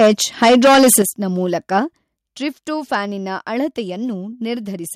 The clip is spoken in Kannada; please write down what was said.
ಹೈಡ್ರಾಲಿಸಿಸಿನ ಮೂಲಕ ಟ್ರಿಪ್ಟೊಫಾನಿನ ಅಳತೆಯವನ್ನು ನಿರ್ಧರಿಸಲು